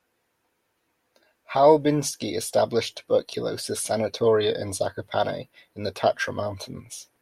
Chałubiński established tuberculosis sanatoria in Zakopane, in the Tatra Mountains.